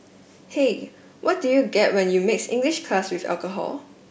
hey what do you get when you mix English class with alcohol